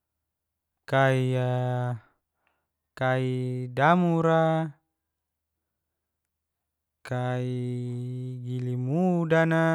kai damura, kai gilimudana,